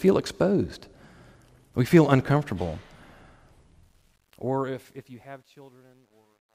feel exposed. We feel uncomfortable. Or if, if you have children or